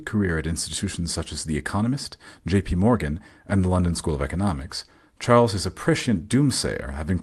career at institutions such as The Economist, J.P. Morgan, and the London School of Economics, Charles is a prescient doomsayer, having